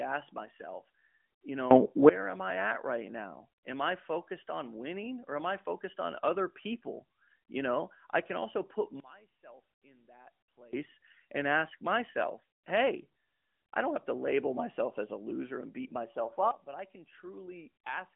ask myself, you know, where am I at right now? Am I focused on winning or am I focused on other people? You know, I can also put myself in that place and ask myself, hey, I don't have to label myself as a loser and beat myself up, but I can truly ask